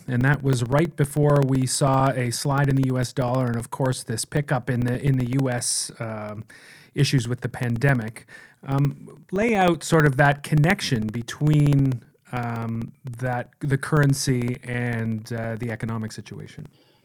and that was right before we saw a slide in the US dollar and, of course, this pickup in the, in the US um, issues with the pandemic. Um, lay out sort of that connection between um, that the currency and uh, the economic situation.